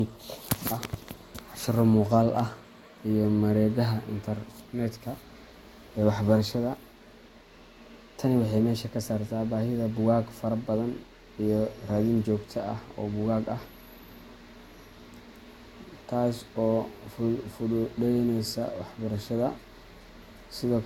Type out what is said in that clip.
ah, casharro muuqaal ah, iyo mareegaha internet-ka ee waxbarashada. Tani waxay meesha ka saartaa baahida buugaag fara badan iyo raadin joogto ah oo buugag ah, taas oo fududaynaysa waxbarashada. Sidoo